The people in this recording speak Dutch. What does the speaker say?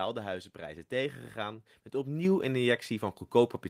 huizenprijzen tegengegaan met opnieuw een injectie van goedkoop